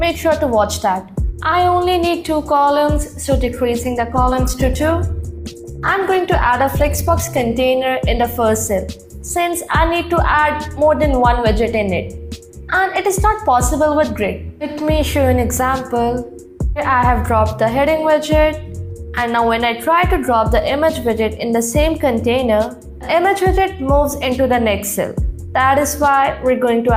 Make sure to watch that. I only need two columns, so decreasing the columns to two. I'm going to add a Flexbox container in the first cell since I need to add more than one widget in it. And it is not possible with grid. Let me show you an example. I have dropped the heading widget and now when I try to drop the image widget in the same container, image widget moves into the next cell. That is why we're going to